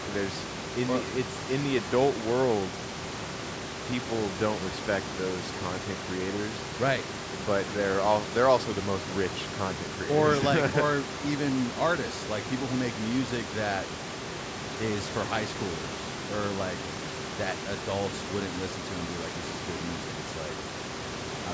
There's in the, it's in the adult world, people don't respect those content creators. Right. But they're all they're also the most rich content creators. Or like or even artists, like people who make music that is for high schoolers or like that adults wouldn't listen to and be like, This is good music. It's like I